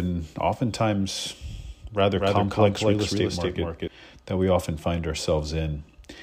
and oftentimes rather complex real estate market that we often find ourselves in.